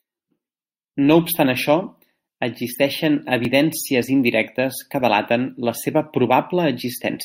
No obstant això, existeixen evidències indirectes que delaten la seva probable existència.